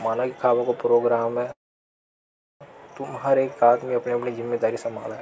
माना की खाबा को प्रोग्राम है। तो उमे हर एक आदमी अपनी अपनी जिम्मेदारी संभाले।